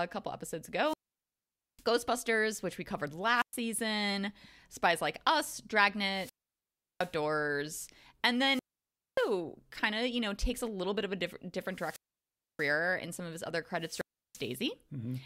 couple episodes ago. Ghostbusters, which we covered last season, Spies Like Us, Dragnet, outdoors. And also kind of, you know, takes a little bit of a diff- different career and some of his other credits, Daisy, mm-hmm.